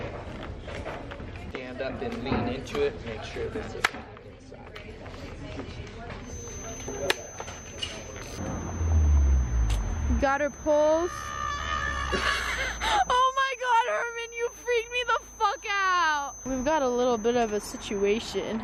Stand up and lean into it. Make sure this is Got her pulse. oh my god, Herman, you freaked me the fuck out. We've got a little bit of a situation.